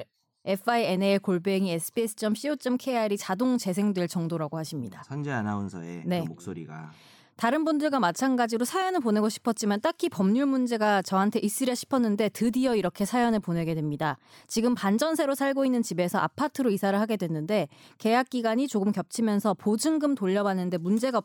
final 골뱅이 sbs.co.kr이 자동 재생될 정도라고 하십니다. 선재 아나운서의 네. 그 목소리가 다른 분들과 마찬가지로 사연을 보내고 싶었지만 딱히 법률 문제가 저한테 있으랴 싶었는데 드디어 이렇게 사연을 보내게 됩니다. 지금 반전세로 살고 있는 집에서 아파트로 이사를 하게 됐는데 계약 기간이 조금 겹치면서 보증금 돌려받는데 문제가